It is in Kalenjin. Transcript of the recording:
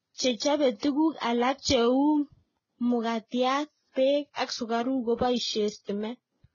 che chope tuguk alak cheu mukatiat peek ak sukaruk ko boishe stimet